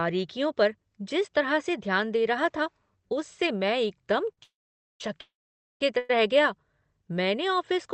बारीकियों पर जिस तरह से ध्यान दे रहा था, उससे मैं एकदम चकित रह गया। मैंने ऑफिस